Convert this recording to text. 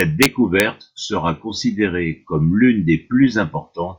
découverte sera considérée comme l'une des plus importantes